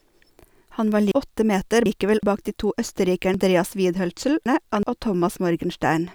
Han var likevel åtte meter bak de to østerrikerne Andreas Widhölzl og Thomas Morgenstern.